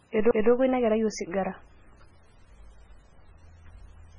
etooko ina kerai osigara